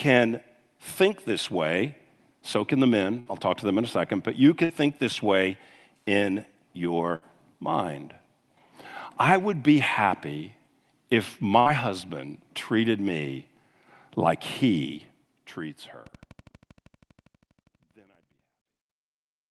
can think this way, so can the men. I'll talk to them in a second, but you can think this way in your mind. I would be happy if my husband treated me like he treats her. Then I'd be happy.